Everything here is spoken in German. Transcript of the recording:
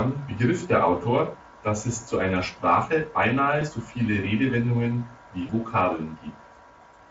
begriff der Autor, dass es zu einer Sprache beinahe so viele Redewendungen wie Vokabeln gibt.